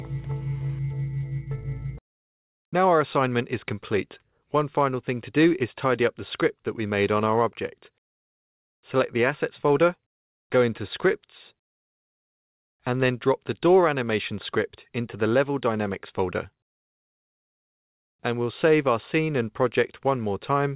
Now our assignment is complete. One final thing to do is tidy up the script that we made on our object. Select the Assets folder, go into Scripts, and then drop the door animation script into the level dynamics folder. And we'll save our scene and project one more time.